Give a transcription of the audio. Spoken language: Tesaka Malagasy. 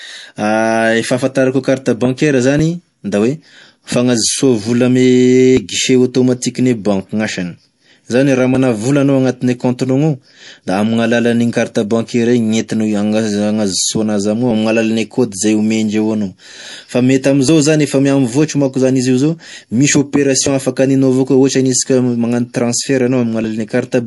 Fahafantarako e carte bancaire zany, da oe fagnazosoa vola ame guichet automatique ne banky gn'asany, zany oe raha mana vola anao agnatine kaontinao gnao da amign'alalan'igny carte bancaire igny gn'entinao agnaz- agnazosoa anazy amign'ao amign'alalane kôdy ze omendreo anao, fa mety amizao zany efa mihamivôtry mako zany izio zao misy opération afaka aninao avao koa oe ohatry aniasika magnano transfert anao amign'alalane carte